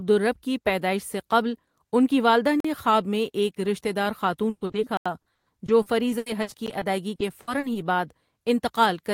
عبدالرب کی پیدائش سے قبل ان کی والدہ نے خواب میں ایک رشتے دار خاتون کو دیکھا جو فریضہ حج کی ادائیگی کے فوراً ہی بعد انتقال کر